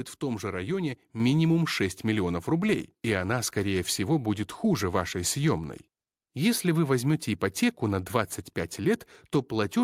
в том же районе минимум 6 миллионов рублей, и она, скорее всего, будет хуже вашей съемной. Если вы возьмете ипотеку на 25 лет, то платеж